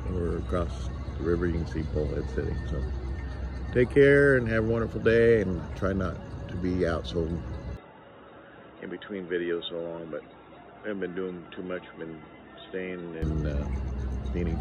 we're across the river. You can see Bullhead City. So take care and have a wonderful day and try not to be out so in between videos so long, but I haven't been doing too much. I've been staying in uh, Phoenix